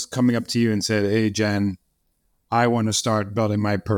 coming up to you and said, "Hey, Jen, I want to start building my